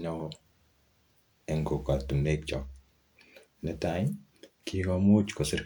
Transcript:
neo en kokwotinwekyok. Netai: kigomuch kosir